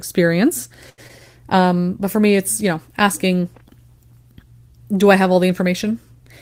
experience. Um, but for me, it's you know asking, do I have all the information?